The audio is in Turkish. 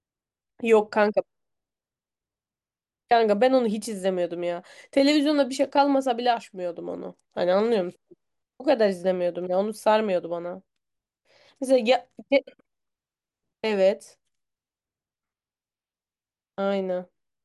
Yok kanka. Kanka ben onu hiç izlemiyordum ya. Televizyonda bir şey kalmasa bile açmıyordum onu. Hani anlıyor musun? O kadar izlemiyordum ya. Onu sarmıyordu bana. Mesela ya... ya- Evet. Aynen.